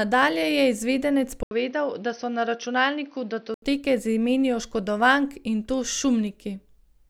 Nadalje je izvedenec povedal, da so na računalniku datoteke z imeni oškodovank, in to s šumniki.